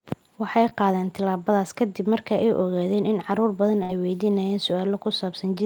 Waxay qaadeen tallaabadaas ka dib markii ay ogaadeen in carruur badan ay waydiinayaan su'aalo ku saabsan